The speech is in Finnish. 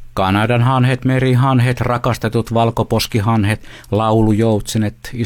Kanadan hanhet, merihanhet, rakastetut valkoposkihanhet, laulujoutsenet